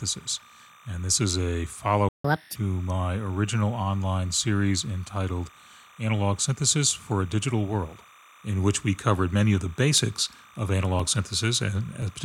Synthesis. And this is a follow up to my original online series entitled Analog Synthesis for a Digital World, in which we covered many of the basics of analog synthesis, and